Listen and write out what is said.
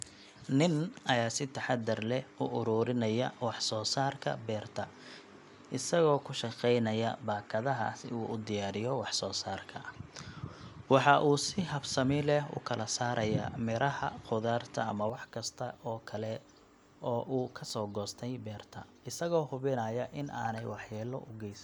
Nin ayaa si taxaddar leh u ururinaya wax soo saarka beerta, isagoo ku shaqeynaya baakadaha si uu u diyaariyo wax soo saarka. Waxa uu si habsami leh u kala saaraya miraha, khudaarta ama wax kasta oo kale oo uu ka soo goostay beerta, isagoo hubinaya in aanay waxyeelo u geysan.